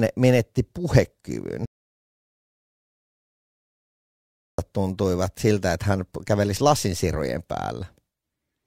menetti puhekyvyn. tuntuivat siltä, että hän kävelisi lasinsirujen päällä.